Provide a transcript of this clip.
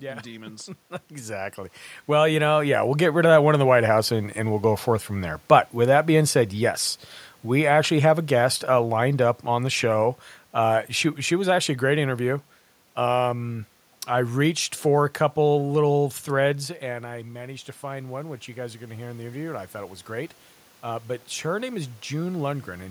yeah, demons. exactly. Well, you know, yeah, we'll get rid of that one in the White House and and we'll go forth from there. But with that being said, yes, we actually have a guest uh, lined up on the show. Uh, she she was actually a great interview. Um, I reached for a couple little threads and I managed to find one, which you guys are going to hear in the interview, and I thought it was great. Uh, but her name is June Lundgren, and